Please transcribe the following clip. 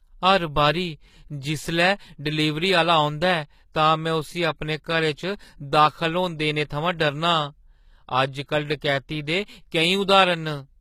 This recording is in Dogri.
हर बारी जिसलै डलीवरी आह्‌ला औंदा ऐ, तां में उस्सी अपने घरै च दाखल होन देने थमां डरना आं। अज्जकल डकैती दे केईं उदाहरण न।